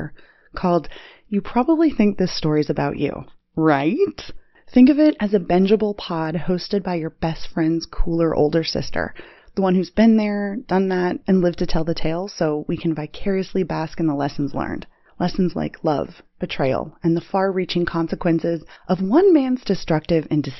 called You Probably Think This Story's About You, right? Think of it as a bingeable pod hosted by your best friend's cooler older sister the one who's been there, done that, and lived to tell the tale so we can vicariously bask in the lessons learned. Lessons like love, betrayal, and the far reaching consequences of one man's destructive and